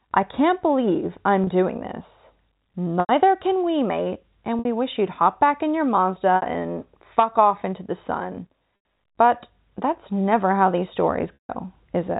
I can't believe I'm doing this. Neither can we, mate and we wish you'd hop back in your Mazda and fuck off into the sun. But that's never how these stories go, is it?